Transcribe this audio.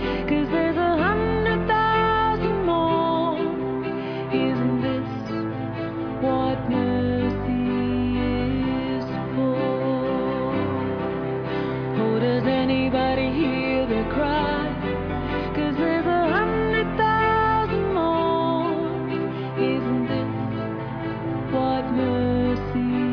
Cause there's a hundred thousand more. Isn't this what mercy is for? Oh, does anybody hear the cry?